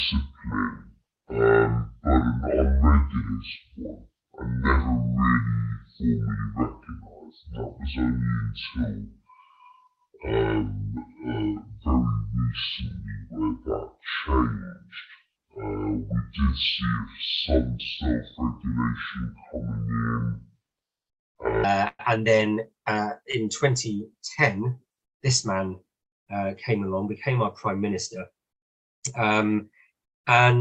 discipline, um, but an unregulated one and never really formally recognized. And that was only until um, uh, very recently where that changed. Uh, we did see some self regulation coming in. Uh, and then uh, in 2010, this man uh, came along, became our prime minister. Um, and